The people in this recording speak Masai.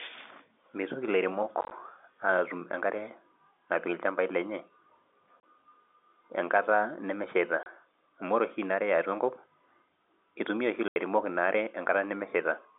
Mitoki lairenok atum enkare napik ilchambai lenye enkata nemeshaita amu ore oshi ena are yatua enkop kitumiai oshi lairenok enkata nemeshaita